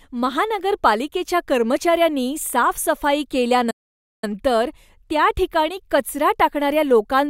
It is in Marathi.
महानगरपालिकेच्या कर्मचाऱ्यांनी साफसफाई केल्यानंतर त्या ठिकाणी कचरा टाकणाऱ्या लोकांबद्दल